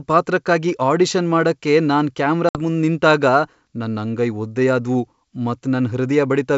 ಪಾತ್ರಕ್ಕಾಗಿ audition ಮಾಡಕ್ಕೆ ನಾನ್ ಕ್ಯಾಮ್ರಾದ ಮುಂದ್ ನಿಂತಾಗ ನನ್ ಅಂಗೈ ಒದ್ದೆಯಾದ್ವು ಮತ್ ನನ್ ಹೃದಯ ಬಡಿತ